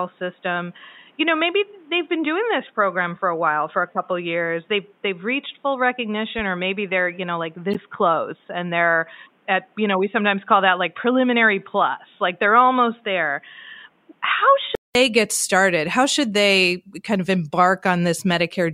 system. You know, maybe they've been doing this program for a while, for a couple years. They've they've reached full recognition, or maybe they're you know like this close, and they're at you know we sometimes call that like preliminary plus, like they're almost there. How should they get started? How should they kind of embark on this Medicare